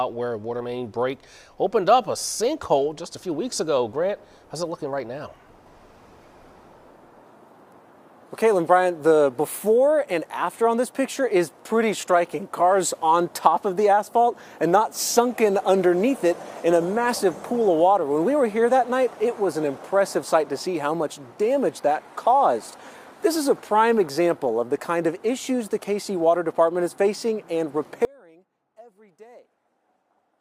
where a water main break opened up a sinkhole just a few weeks ago. Grant, how's it looking right now? Caitlin Bryant, the before and after on this picture is pretty striking. Cars on top of the asphalt and not sunken underneath it in a massive pool of water. When we were here that night, it was an impressive sight to see how much damage that caused. This is a prime example of the kind of issues the KC Water Department is facing and repairing